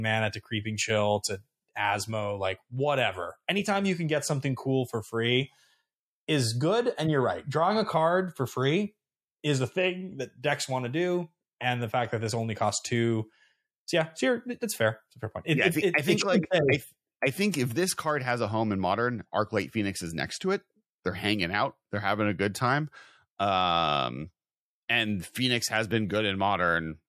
mana to creeping chill to Asmo, like whatever. Anytime you can get something cool for free is good. And you're right. Drawing a card for free is the thing that decks want to do and the fact that this only costs two. So yeah, so you that's fair. It's a fair point. It, yeah, I think, it, I think like I, th- I, think if this card has a home in modern, ArcLight Phoenix is next to it. They're hanging out. They're having a good time. Um, and Phoenix has been good in modern